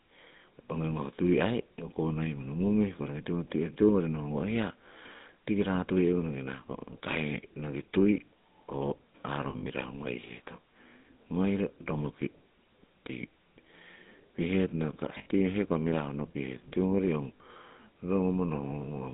ongingoh tui o'konoimono, mumih kiko roki tiwo tinghetong, towongori nokugun hiya tiki ratuwe'konoki nahkong ongkai roki tui aarung mirahu ngoihetong, ngoiro romoki tii pihetonoki tii heko mirahuno pihetong. Tiwongori ong rorongumo nohungong,